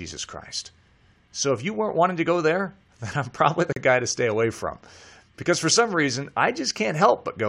Jesus Christ. So if you weren't wanting to go there, then I'm probably the guy to stay away from. Because for some reason, I just can't help but go